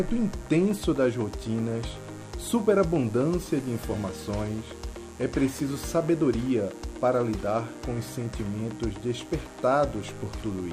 intenso das rotinas, superabundância de informações, é preciso sabedoria para lidar com os sentimentos despertados por tudo